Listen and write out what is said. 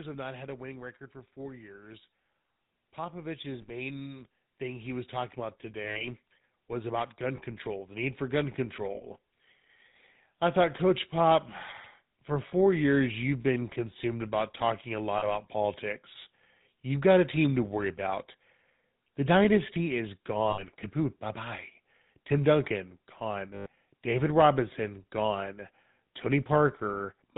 have not had a winning record for four years, Popovich's main thing he was talking about today was about gun control, the need for gun control. I thought, Coach Pop, for four years, you've been consumed about talking a lot about politics. You've got a team to worry about. The dynasty is gone. Kaput, bye bye. Tim Duncan, gone. David Robinson, gone. Tony Parker,